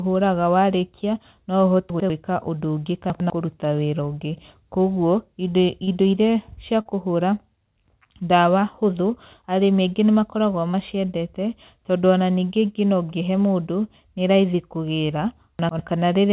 ũkũhũraga, warĩkia no ũhote gwĩka ũndũ ũngĩ kana kũrũta wĩra ũngĩ koguo, indo irĩa cia kũhũra ndawa hũthũ arĩmi angĩ nĩmakoragwo maciendete tondũ o na ningĩ o na ũngĩhe mũndũ nĩ raithi kũgĩra, ona kana rĩrĩa